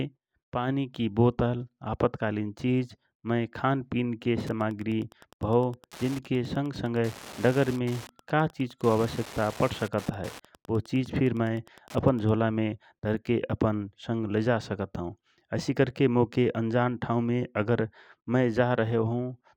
पानी की बोतल अपतकालिन चीज़ मय खान पिन के सामग्री भओ जिनके संग संगय डगर मे का चीज़ को आवश्यकता पड़ सकत हए वो चीज़ फिर मय अपन झोलामे धरके अपन संग लैजा सकत हौ । ऐसी कर के मोके अनजान ठाउमे अगर मैं जा रहो हौ